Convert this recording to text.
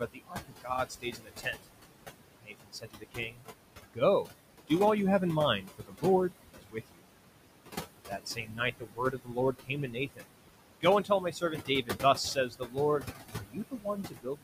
but the ark of God stays in a tent. Nathan said to the king, Go, do all you have in mind, for the Lord is with you. But that same night the word of the Lord came to Nathan Go and tell my servant David, Thus says the Lord, Are you the one to build